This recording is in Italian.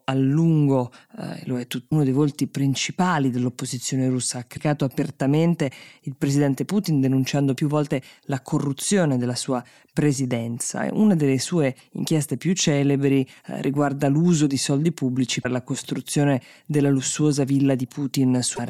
a lungo, eh, lo è tuttora, uno dei volti principali dell'opposizione russa, ha criticato apertamente il presidente Putin denunciando più volte la corruzione della sua presidenza. Scienza. Una delle sue inchieste più celebri eh, riguarda l'uso di soldi pubblici la costruzione della lussuosa villa di Putin sul Mar